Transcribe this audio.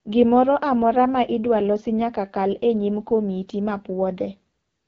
Gimoro amora ma idwa losi nyaka kal e nyim komiti ma puodhe.